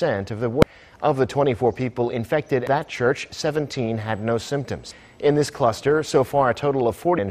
of the Of the 24 people infected that church, 17 had no symptoms. In this cluster, so far a total of 45